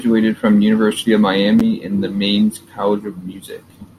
graduated from University of Miami and the Mannes College of Music.